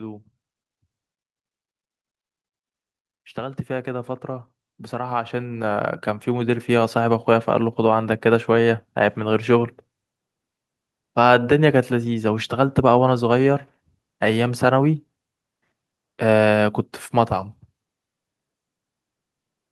هدوم اشتغلت فيها كده فترة بصراحة عشان آه، كان في مدير فيها صاحب اخويا فقال له خده عندك كده شوية عيب من غير شغل فالدنيا كانت لذيذة واشتغلت بقى وانا صغير ايام ثانوي آه كنت في مطعم